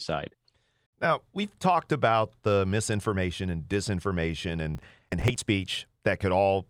decide. Now, we've talked about the misinformation and disinformation and, and hate speech that could all